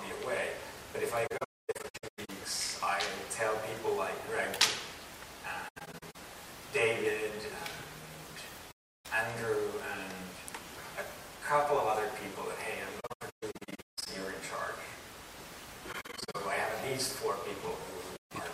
be away. But if I go away for two weeks, I tell people like Greg and David and Andrew and a couple of other people that, hey, I'm gone for two weeks, you're in charge. So I have at least four people who are